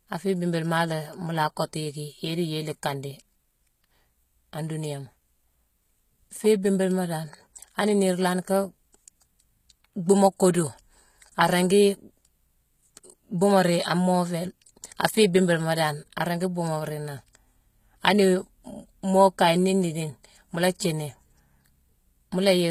A fiibimbilema maalé mu la kottu yicki yéye dii yéye la ikandi an duunéyéma. Fiibimbilema dan, ani niir lanni kaa bhuumoo koodu, aringi bhuumoo rii an moovéle-a fiibimbilema dan, aringi bhuumoo ri nangh. Hani moo kaye niinne dii niinne, mu la jiini, mu la yick